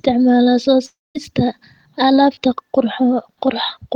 isticmaalaa soo saarista alaabta